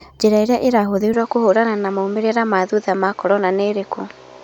Njira iria irahũtherwo kũhũrana na maumerera ma thutha ma corona nĩirekũ